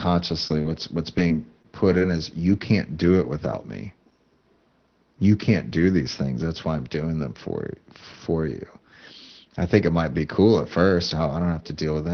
subconsciously, what's what's being put in is you can't do it without me. You can't do these things. That's why I'm doing them for for you. I think it might be cool at first how I don't have to deal with